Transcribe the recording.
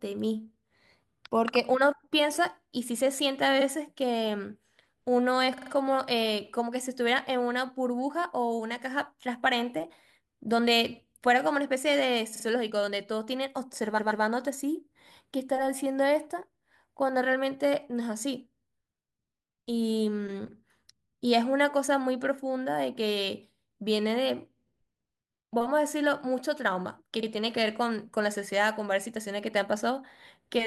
de mí. Porque uno piensa y sí se siente a veces que mm, uno es como, eh, como que si estuviera en una burbuja o una caja transparente donde fuera como una especie de zoológico, donde todos tienen observándote así, ¿qué estará haciendo esta? Cuando realmente no es así. Y, mm, y es una cosa muy profunda de que viene de, vamos a decirlo, mucho trauma, que tiene que ver con, con la sociedad, con varias situaciones que te han pasado, que